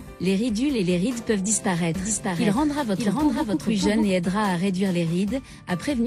les ridules et les rides peuvent disparaître. Il rendra votre peau beaucoup plus jeune et aidera à réduire les rides, à prévenir